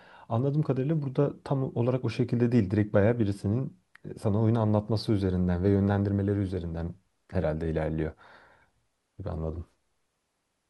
Anladığım kadarıyla burada tam olarak o şekilde değil. Direkt bayağı birisinin e, sana oyunu anlatması üzerinden ve yönlendirmeleri üzerinden herhalde ilerliyor gibi anladım.